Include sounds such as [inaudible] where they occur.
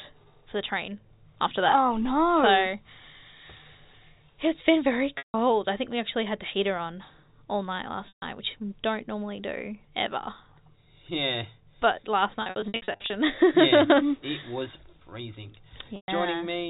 for the train after that. Oh, no. So it's been very cold. I think we actually had the heater on all night last night, which we don't normally do ever. Yeah. But last night was an exception. yeah, [laughs] it was freezing. Yeah. Joining me,